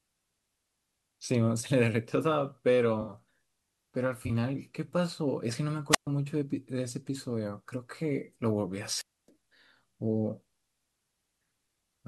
Sí, no, se le derretió todo, pero, pero al final, ¿qué pasó? Es que no me acuerdo mucho de, epi- de ese episodio. Creo que lo volví a o...